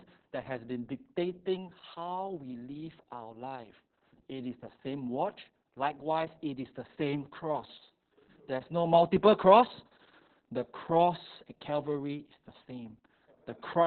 that has been dictating how we live our life. It is the same watch. Likewise, it is the same cross. There's no multiple cross. The cross at Calvary is the same. The